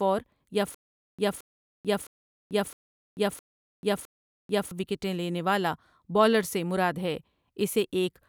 for یا وکٹیں لینے والا بولر سے مراد ہے اسے ایک